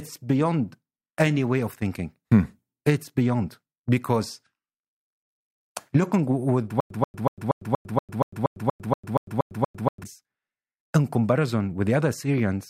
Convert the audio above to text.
it's beyond any way of thinking. Hmm. It's beyond because looking with what kids, in comparison with the other Syrians,